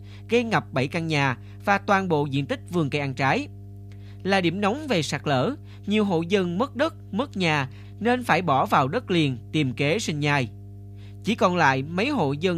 gây ngập 7 căn nhà và toàn bộ diện tích vườn cây ăn trái. Là điểm nóng về sạt lở, nhiều hộ dân mất đất, mất nhà nên phải bỏ vào đất liền tìm kế sinh nhai. Chỉ còn lại mấy hộ dân